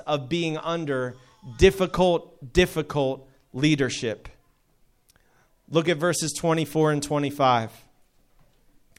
of being under difficult, difficult leadership. Look at verses 24 and 25.